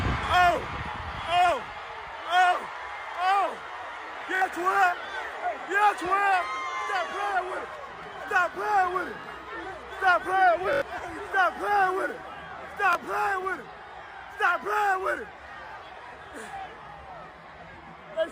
with it. Stop playing with it. Stop playing with it